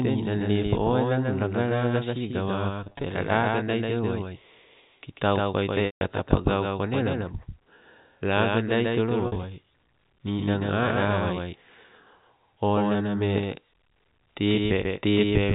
Tee ninang lepo o enang, lagalagasi gawako, te la lagadai tolowai, kitau koi tai agata pagauko nee labo, lagadas tolowai. Ninang alawei, o nammee tepe, tepe